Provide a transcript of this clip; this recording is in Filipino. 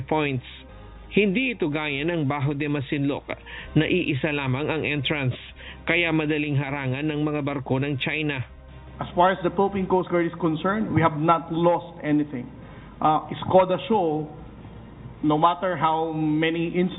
points. Hindi ito gaya ng Baho de Masinloc na iisa lamang ang entrance kaya madaling harangan ng mga barko ng China. As far as the Philippine Coast Guard is concerned, we have not lost anything. Uh, Skoda Shoal, no matter how many